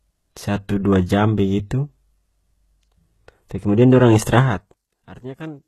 satu dua jam begitu kemudian dorang istrahat artinya kan